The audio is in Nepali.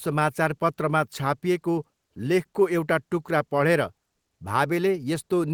समाचारपत्रमा छापिएको लेखको एउटा टुक्रा पढेर भावेले यस्तो